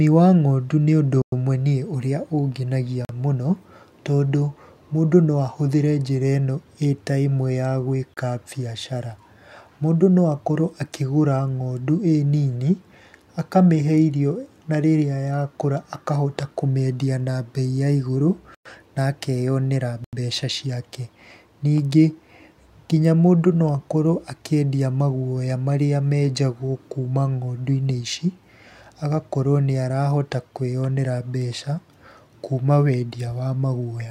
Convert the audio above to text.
wa ng'ondu nĩ ũndũ ũmwe ũrĩa niĩ ũngenagia mũno, tondũ mũndũ no ahũthĩre njĩra ĩno ĩta ĩmwe ya gũĩka biacara. Mũndũ no akorwo akĩgũra ng'ondu ĩnini akamĩhe irio na rĩrĩa yakũra akahota kũmĩendia na mbei ya igũrũ, na akeyonera mbeca ciake. Ningĩ nginya mũndũ no akorwo akĩendia maguoya marĩa menjagwo kuma ng'ondu-inĩ ici, agakorwo nĩ arahota kwĩyonera mbeca kuma wendia wa maguoya